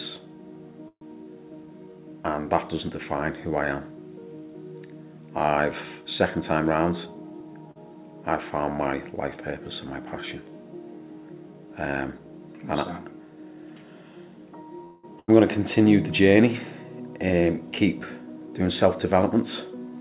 And that doesn't define who I am. I've second time round I found my life purpose and my passion. Um, and I, am going to continue the journey, um, keep doing self development.